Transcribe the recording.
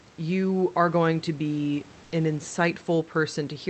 you are going to be an insightful person to hear